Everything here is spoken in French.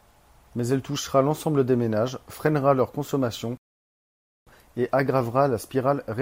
Mais elle touchera l’ensemble des ménages, freinera leur consommation et aggravera la spirale